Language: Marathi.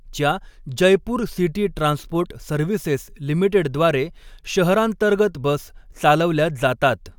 जयपूर सिटी ट्रान्सपोर्ट सर्व्हिसेस लिमिटेडद्वारे शहरांतर्गत बस चालवल्या जातात.